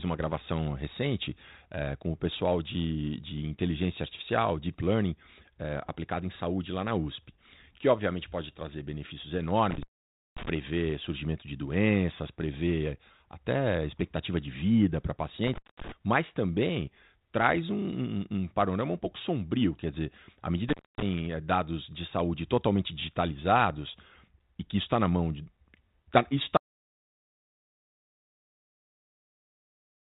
uma gravação recente é, com o pessoal de, de inteligência artificial, deep learning, é, aplicado em saúde lá na USP, que obviamente pode trazer benefícios enormes prever surgimento de doenças, prever até expectativa de vida para pacientes, mas também traz um, um, um, panorama um pouco sombrio. Quer dizer, à medida tem é, dados de saúde totalmente digitalizados e que isso está na mão de, Tá, isso está